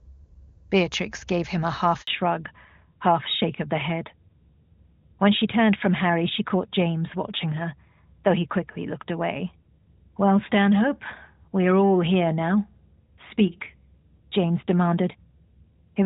Beatrix gave him a half shrug, half shake of the head. When she turned from Harry, she caught James watching her, though he quickly looked away. Well, Stanhope, we're all here now. Speak, James demanded. It